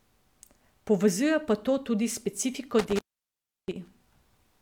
Povezuje pa to tudi s specifiko